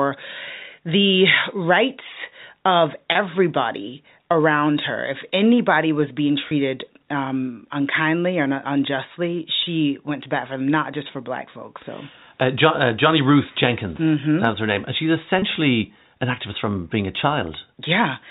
the rights of everybody around her. If anybody was being treated um, unkindly or unjustly, she went to bat for them, not just for black folks. So uh, jo- uh, Johnny Ruth Jenkins. Mm-hmm. That was her name, and she's essentially an activist from being a child. Yeah.